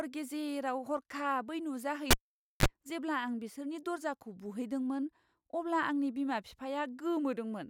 हर गेजेराव हरखाब नुजाहैनानै जेब्ला आं बिसोरनि दरजाखौ बुहैदोंमोन अब्ला आंनि बिमा बिफाया गोमोदोंमोन।